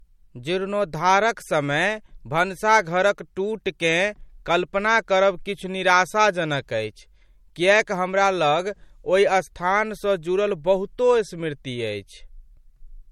जीर्णोद्धारक समय भनसाघर क टूटकेँ कल्पना करब किछु निराशाजनक अछि, किएक हमरा लग ओहि स्थानसँ जुड़ल बहुतों स्मृति अछि।